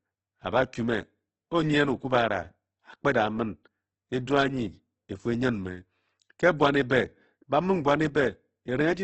nkele nchi